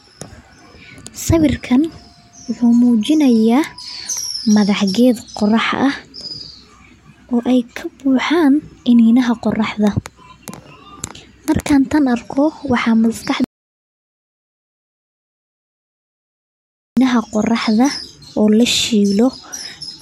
Sawiirkaan wuxuu mujinaaya madax geed qorax ah oo aay kabuxaan ininaha qoraxda, waxaa maskaxda ininaha oo